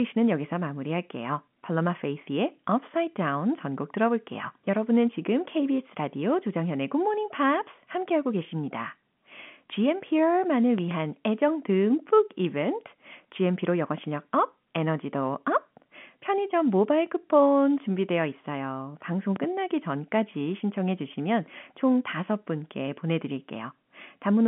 잉글리시는 여기서 마무리할게요. 팔로마 페이스의 Upside Down 전곡 들어볼게요. 여러분은 지금 KBS 라디오 조정현의 Good Morning Pops 함께하고 계십니다. GMPR만을 위한 애정 듬뿍 이벤트, GMP로 영어 실력 업, 에너지도 업, 편의점 모바일 쿠폰 준비되어 있어요. 방송 끝나기 전까지 신청해 주시면 총 5분께 보내드릴게요. 단문